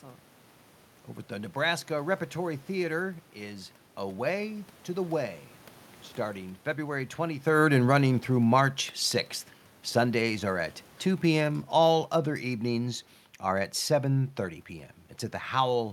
Over at the Nebraska Repertory Theater is Away to the Way, starting February 23rd and running through March 6th. Sundays are at 2 p.m. All other evenings are at 7:30 p.m. It's at the Howell